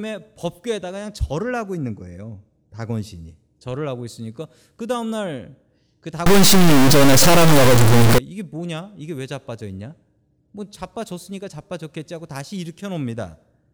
법궤에다가 그냥 절을 하고 있는 거예요. 다곤신이 절을 하고 있으니까 그 다음 날그 다곤신 전에 사람이 와가지고 보니까 이게 뭐냐? 이게 왜 자빠져 있냐? 뭐 자빠졌으니까 자빠졌겠지 하고 다시 일으켜 놉니다